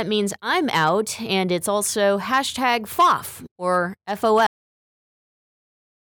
means I'm out, and it's also hashtag FOF or FOF, Fridays.